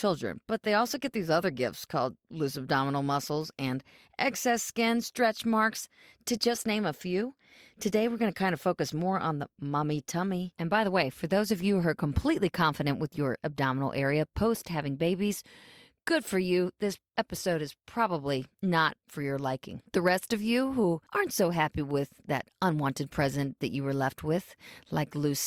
children, but they also get these other gifts called loose abdominal muscles and excess skin, stretch marks, to just name a few. Today, we're going to kind of focus more on the mommy tummy. And by the way, for those of you who are completely confident with your abdominal area post having babies, good for you, this episode is probably not for your liking. The rest of you who aren't so happy with that unwanted present that you were left with, like loose